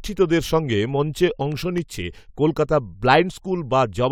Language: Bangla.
প্রতিষ্ঠিতদের সঙ্গে মঞ্চে অংশ নিচ্ছে কলকাতা ব্লাইণ্ড স্কুল বা